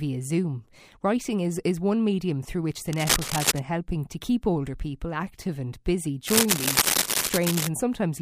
via Zoom. Writing is, is one medium through which the network has been helping to keep older people active and busy during these strange and sometimes